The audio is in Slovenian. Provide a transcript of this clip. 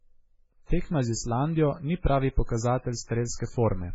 Tekma z Islandijo ni pravi pokazatelj strelske forme.